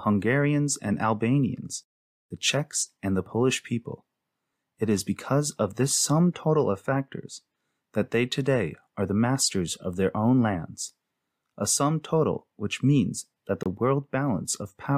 Hungarians and Albanians, the Czechs, and the Polish people. It is because of this sum total of factors that they today are the masters of their own lands, a sum total which means that the world balance of